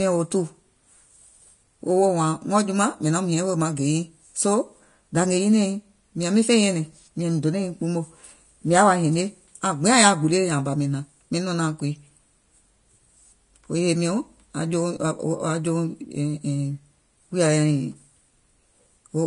miɔ̀ŋ wo tuù, wo woò wààŋ, ngɔɔ̀ jumàŋ mìŋ naum hiɛ̀ŋ wèè maŋ gè nyiiŋ, soo, dàngè nyinìaŋ nyiiŋ, mìàŋ miŋ fèiŋ nyɛ̀nɛ̀ŋ mìŋ donàŋ nyiŋ kpuumò, mìŋ yaȧ wa hinie aŋ gbiŋ yaȧ gulie nyààŋ ɓɔ̀ mìŋ hnàŋ miŋ nɔ̀ŋ naàŋ kuii. Wo yèye miɔ̀ŋ, aŋ jouŋ wùìya nyȧŋ nyiiŋ, o